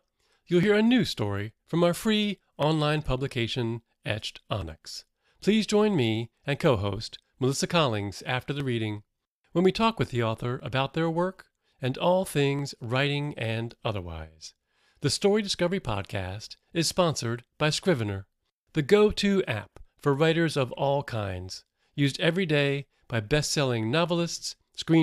you'll hear a new story from our free online publication, Etched Onyx. Please join me and co host Melissa Collings after the reading when we talk with the author about their work and all things writing and otherwise. The Story Discovery Podcast is sponsored by Scrivener, the go to app for writers of all kinds, used every day by best selling novelists,